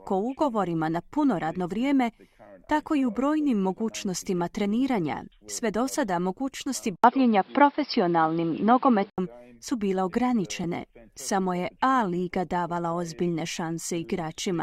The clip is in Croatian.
kako ugovorima na puno radno vrijeme, tako i u brojnim mogućnostima treniranja. Sve do sada mogućnosti bavljenja profesionalnim nogometom su bile ograničene. Samo je A liga davala ozbiljne šanse igračima.